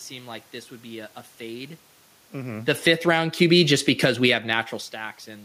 seem like this would be a, a fade. Mm-hmm. The fifth round QB, just because we have natural stacks in